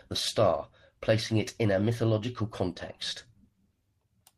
the star, placing it in a mythological context.